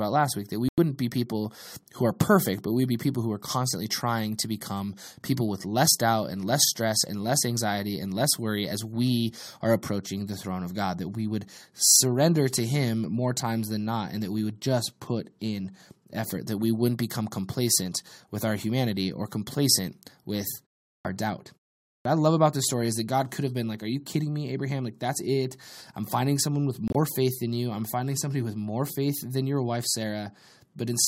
about last week that we wouldn't be people who are perfect but we'd be people who are constantly trying to become people with less doubt and less stress and less anxiety and less worry as we are approaching the throne of god that we would surrender to Him more times than not, and that we would just put in effort, that we wouldn't become complacent with our humanity or complacent with our doubt. What I love about this story is that God could have been like, Are you kidding me, Abraham? Like, that's it. I'm finding someone with more faith than you. I'm finding somebody with more faith than your wife, Sarah. But